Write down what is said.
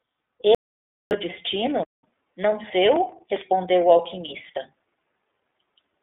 "Esse meu destino? não seu?" respondeu o alquimista.